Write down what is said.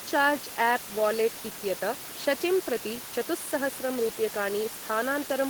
Freecharge app wallet इत्यत शचिं प्रति चतुःसहस्रं रूप्यकाणि स्थानान्तरं